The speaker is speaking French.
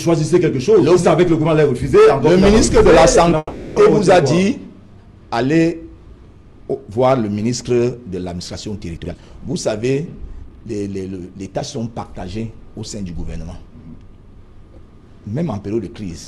choisissez quelque chose. savez que le gouvernement l'a refusé. Le ministre de la Santé vous a dit allez voir le ministre de l'administration territoriale. Vous savez, les, tâches sont partagées au sein du gouvernement. Même en période de crise,